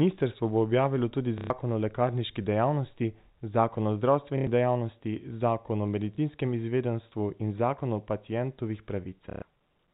Ministrstvo bo objavilo tudi zakon o lekarniški dejavnosti, zakon o zdravstveni dejavnosti , zakon o medicinskem izvedenstvu in zakon o pacientovih pravicah.